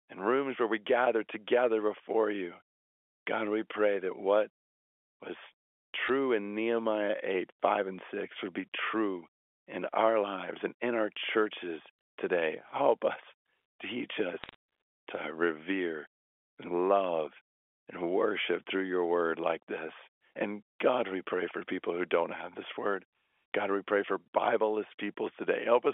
and rooms where we gather together before you. God, we pray that what was true in Nehemiah 8, 5, and 6 would be true in our lives and in our churches today. Help us, teach us to revere and love and worship through your word like this. And God, we pray for people who don't have this word God, we pray for Bibleless peoples today. Help us